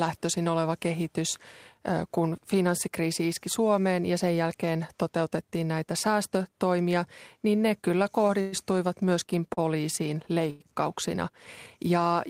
lähtöisin oleva kehitys kun finanssikriisi iski Suomeen ja sen jälkeen toteutettiin näitä säästötoimia, niin ne kyllä kohdistuivat myöskin poliisiin leikkauksina. Ja,